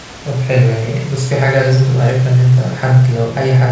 طب حلو يعني بص في حاجة لازم تبقى عارفها إن أنت حد لو أي حد